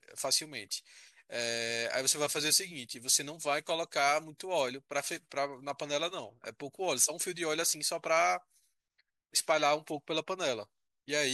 facilmente. É, aí você vai fazer o seguinte, você não vai colocar muito óleo pra, fe- pra- na panela, não. É pouco óleo, só um fio de óleo assim, só pra espalhar um pouco pela panela. E aí,